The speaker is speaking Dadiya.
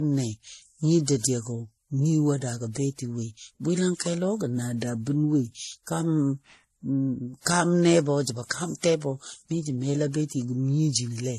bənne nyiyo dadiyagɔ miwo a daagɔ betɨ woi. Bwɨlangkelo gəna a daa bən wo kam kam, neba jəbɔ kam tebo mi jə mela beti gəm nyiyo jinɔle